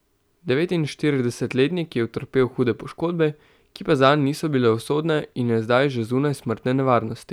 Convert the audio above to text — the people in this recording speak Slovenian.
Devetinštiridesetletnik je utrpel hude poškodbe, ki pa zanj niso bile usodne in je zdaj že zunaj smrtne nevarnosti.